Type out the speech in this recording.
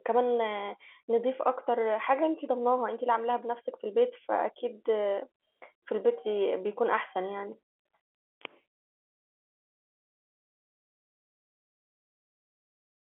وكمان نضيف أكتر حاجة انتي ضمناها انتي اللي عاملاها بنفسك في البيت فأكيد في البيت بيكون أحسن يعني